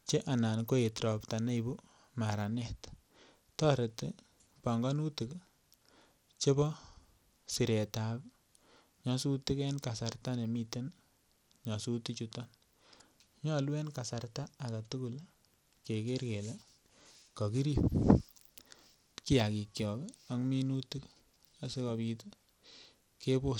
Che anan koit Ropta ne ibu maranet toreti panganutik chebo siretab ab nyasutik en kasarta nemiten nyasutichuton nyolu en kasarta age tugul kele kakirib kiagikyok ak minutik asikobit kebos